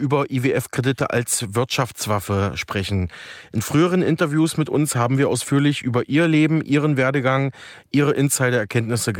über IWF-Kredite als Wirtschaftswaffe sprechen. In früheren Interviews mit uns haben wir ausführlich über Ihr Leben, Ihren Werdegang, Ihre Insider-Erkenntnisse